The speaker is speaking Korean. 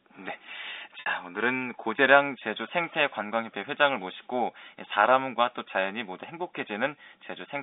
네. 자, 오늘은 고재량 제주 생태 관광협회 회장을 모시고 사람과 또 자연이 모두 행복해지는 제주 생태